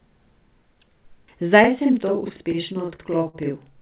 Zdaj sem to uspešno odklopil.